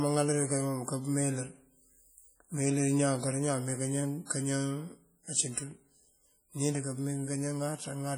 baŋalër bíki mom buka pëmeeyëlër. Pëmeeyëlër ñaan kara ñaan nëmee kañan acinţul níinţ aká pëmee kañan ŋáaţ, á ŋáaţ